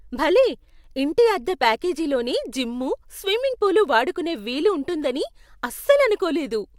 భలే! ఇంటి అద్దె ప్యాకేజీలోనే జిమ్ము, స్విమ్మింగ్ పూలు వాడుకునే వీలు ఉంటుందని అస్సలనుకోలేదు.